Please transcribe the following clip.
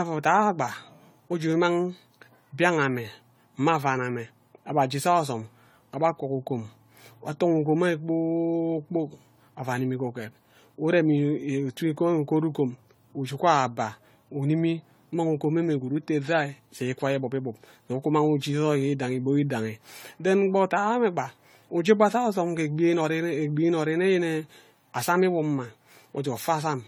othai ayo gba uvu mmang mbian amme mma avan ame abhe oje jak ozom abhe akwok ugom abhe ation ugom mme kpor kpok ava animi ghe uget ugom uje ukwai aba inimi umang ugom amme gwud utem jai se ikwa ibub ibub uje umang ugiro aye igbon idangi then kpa odai ayo gba uje mba jaghe ozom ke egbi inori nne yene azam inik mma uje ufe azam